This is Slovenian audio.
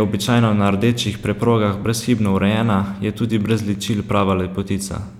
običajno na rdečih preprogah brezhibno urejena, je tudi brez ličil prava lepotica.